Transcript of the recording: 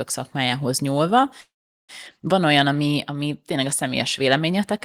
szakmájához nyúlva, van olyan, ami, ami tényleg a személyes véleményeteket